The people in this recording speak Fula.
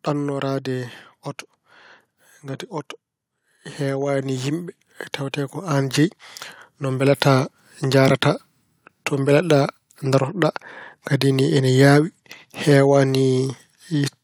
ɗannoraade oto. Ngati oto heewaani yimɓe, tawatee ko aan jeyi. No mbelaɗaa njahrata. To mbelaɗaa ndarotoɗaa. Kadi ina yaawi, heewaani